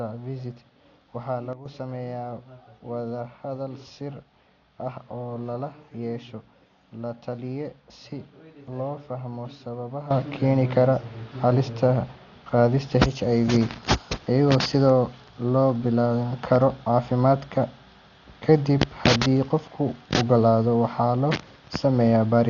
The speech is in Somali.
VCT, waxaa lagu sameeyaa wada hadal sir ah oo lala yeesho la-taliye si loo fahmo sababaha keeni kara halista qaadista HIV iyo sida loo ilaalin karo caafimaadka. Kadib, haddii qofku ogolaado, waxaa la sameeyaa